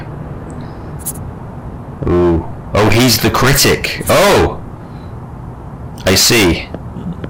Ooh. Oh, he's the critic. Oh. I see.